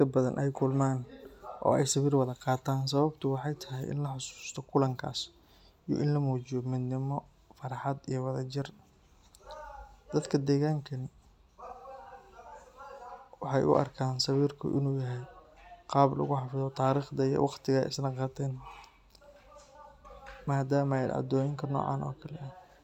Badhan ay kulmaan oo ay sawir wada qaatan, sababtu waxay tahay in la xasuusto kulankaas iyo in la muujiyo midnimo, farxad, iyo wadajir. Dadka deegaankani waxay u arkaan sawirku inuu yahay qaab lagu xafido taariikhda iyo waqtiga ay isla qaateen, maadaama ay dhacdooyinka noocan oo kale ah